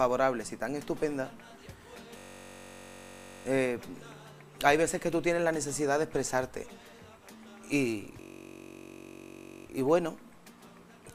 favorables y tan estupendas, eh, hay veces que tú tienes la necesidad de expresarte. Y, bueno,